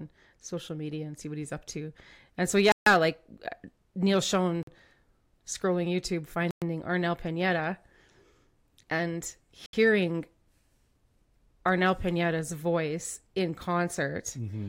social media and see what he's up to. And so yeah, like uh, Neal Schon scrolling YouTube finding Arnel Pineda and hearing Arnel Pineda's voice in concert mm-hmm.